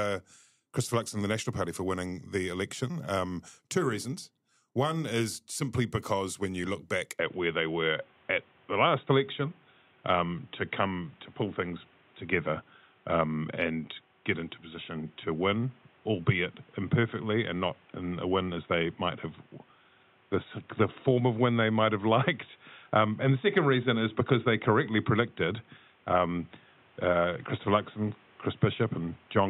uh, Christopher Luxon the National Party for winning the election. Um, two reasons. One is simply because when you look back at where they were at the last election, um, to come to pull things together um, and get into position to win, albeit imperfectly and not in a win as they might have the, the form of win they might have liked. Um, and the second reason is because they correctly predicted um, uh, Christopher Luxon, Chris Bishop, and John